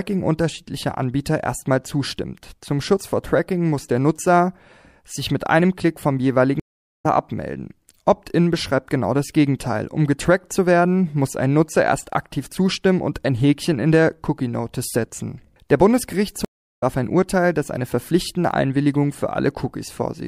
Tracking unterschiedlicher Anbieter erstmal zustimmt. Zum Schutz vor Tracking muss der Nutzer sich mit einem Klick vom jeweiligen abmelden. Opt-in beschreibt genau das Gegenteil. Um getrackt zu werden, muss ein Nutzer erst aktiv zustimmen und ein Häkchen in der Cookie Notice setzen. Der Bundesgerichtshof traf ein Urteil, das eine verpflichtende Einwilligung für alle Cookies vorsieht